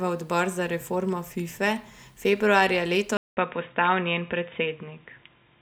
v odbor za reformo Fife, februarja letos pa postal njen predsednik.